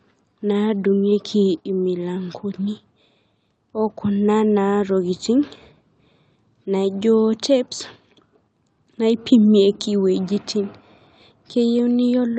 nadungieki imilangoni okuna na tokitin naijo tapes naipimieki ntokitin keyieu niyiolou